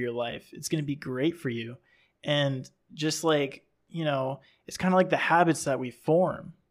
your life it's going to be great for you and just like you know it's kind of like the habits that we form